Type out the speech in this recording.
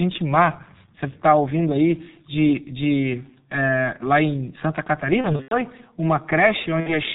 gente má você está ouvindo aí de, de é, lá em Santa Catarina, não foi? Uma creche onde as